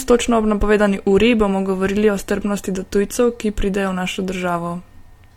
točno ob napovedani uri, bomo govorili o strpnosti do tujcev, ki pridejo v našo državo.